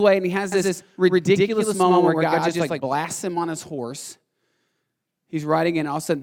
way, and he has this ridiculous moment where God just like blasts him on his horse. He's riding in, all of a sudden,